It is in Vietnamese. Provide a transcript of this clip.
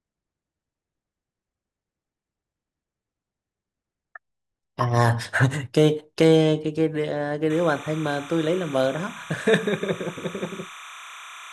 à, cái cái cái cái đứa- cái đứa bạn thân mà tôi lấy làm vợ đó.